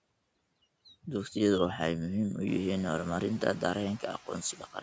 Dugsiyadu waxay muhiim u yihiin horumarinta dareenka aqoonsiga